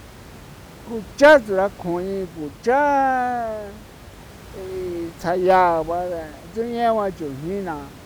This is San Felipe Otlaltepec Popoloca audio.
ku cha tsakjo ni ko chaa tsaayaa ba tsuñao ba chujni na